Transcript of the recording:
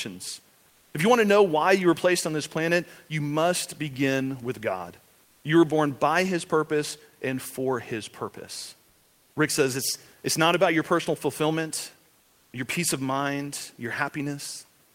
ambitions. If you want to know why you were placed on this planet, you must begin with God. You were born by his purpose and for his purpose. Rick says it's, it's not about your personal fulfillment, your peace of mind, your happiness.